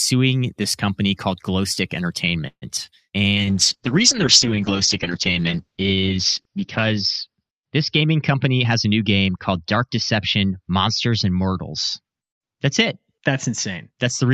suing this company called Glowstick Entertainment. And the reason they're suing Glowstick Entertainment is because this gaming company has a new game called Dark Deception Monsters and Mortals. That's it. That's insane. That's the